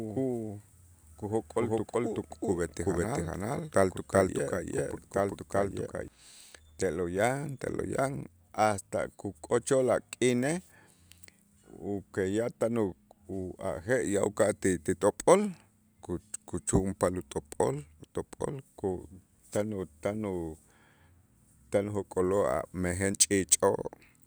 ku- kujok'ol tuk'ä' kub'etik janal kutal tuka'ye' kup'äktal tuka'ye' te'lo' yan te'lo' yan hasta ku- kuk'ochol a' k'inej u que yan tan u je' ti top'ol ku- kuchu'unpal utop'ol utop'ol ku tan u- tan u- tan ujok'oloo' a' mejen ch'iich'oo'